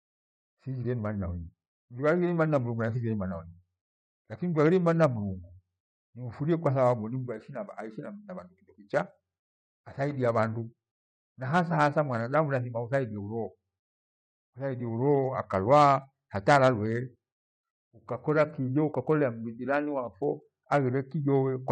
thighire Imani nawe nyi. Mdu araghire Imani na Mungu nay thighiree Imani na wenye Mndu aghire Imani na Mungu nimfurie kwa thababu nim du alrima iishi na bhandu kindo kicha athaidia bhandu na hasahasa mwanadamu lathima uthaidie oroo. Utaidie oroo akulwaa hata aratuee ukakora kijo ukakolewa Jirani wapfwa aghire kihowe